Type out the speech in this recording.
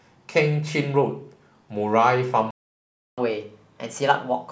Keng Chin Road Murai Farmway and Silat Walk